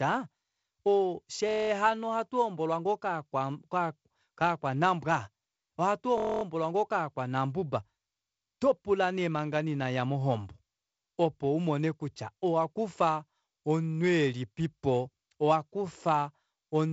kutya fyee hano ohatuhombolwa ngoo kovakwanambwa ohatu hombolwa ngoo kovakwanambuba oto pula nee manga inamuya mohombo opo umone kutya owakufa omunhu elipipo owakufa omunhu